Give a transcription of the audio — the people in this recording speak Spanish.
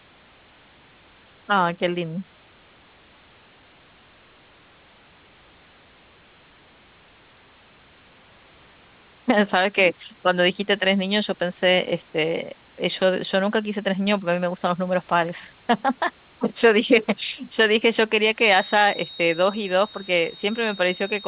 Ah, qué lindo. Sabes que cuando dijiste tres niños, yo pensé, este, eh, yo, yo nunca quise tres niños porque a mí me gustan los números pares. Yo dije, yo dije, yo quería que haya este dos y dos, porque siempre me pareció que cuando hay